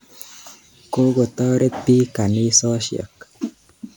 Kokotoret piik kanisosyek.